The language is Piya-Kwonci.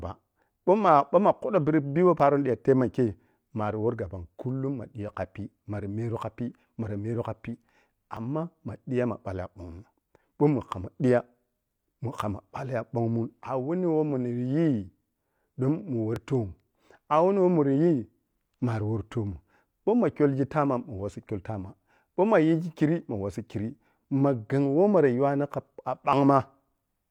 gaba ɓou-ma ɓou mah kuddou birri bii paro nidirah tebma kei mari wori gaba’m kullum ma diya khaya mah pig, mari meru kha piy-mara meru kha piy amma mah diya mah ɓalli ya ɓongmun ɓou mun kham mah diya-mun khammah ɓalli ya a’wuni woh muniyii, don mun wori toom a’wuni woh muryii mari wori toomn ɓoumah leyolgi ta-ma-mawossi kyol ta-ma ɓou ah yigi kirri ma wossi kirri mah gheng weh ma yuwani kha-kha ɓanghma